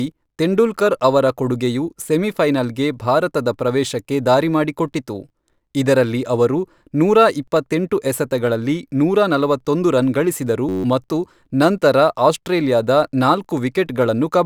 ತೆಂಡೂಲ್ಕರ್ ಅವರ ಕೊಡುಗೆಯು ಸೆಮಿಫೈನಲ್‌ಗೆ ಭಾರತದ ಪ್ರವೇಶಕ್ಕೆ ದಾರಿ ಮಾಡಿಕೊಟ್ಟಿತು, ಇದರಲ್ಲಿ ಅವರು ನೂರಾ ಇಪ್ಪತ್ತೆಂಟು ಎಸೆತಗಳಲ್ಲಿ ನೂರಾ ನಲವತ್ತೊಂದು ರನ್ ಗಳಿಸಿದರು ಮತ್ತು ನಂತರ ಆಸ್ಟ್ರೇಲಿಯಾದ ನಾಲ್ಕು ವಿಕೆಟ್‌ಗಳನ್ನು